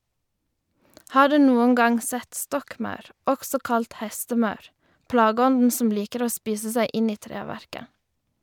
Har du noen gang sett stokkmaur, også kalt hestemaur, plageånden som liker å spise seg inn i treverket?